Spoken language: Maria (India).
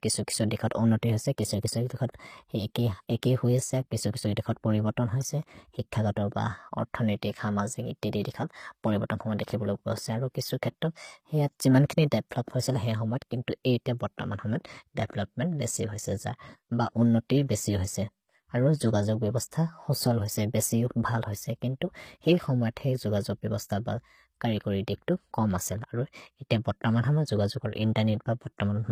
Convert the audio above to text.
किसो किसो दिखत् ओनोति होइसे, किसो किसो दिखत् एके एके होइएसे, किसो किसो दिखत् परिबतन् होइसे, एक दत ब ओर्थने देख, मज देख, इते देख परिबतन् कम देखि बोले बोसे, अर्हो किसो खेतो, हेइ अछिमन् किनि देवेलोप् होइसेल हेइ होमो, केन्दु इते बत मन् होमो देवेलोप्मेन्त् बेसि होइसे जैत है, ब ओनोति बेसि होइसे, अर्हो जुगजोब् बेबस्त होसल् होइसे, बेसि भल् होइसे, केन्दु हेइ होमो जैत हेइ जुगजोब् बेबस्त ब, करि कोरि दिक्तो कम सेल, अर्हो इते बत मन् होमो, जुगजोब् करो इन्तेर्नेत् ब, बत मन् होइसे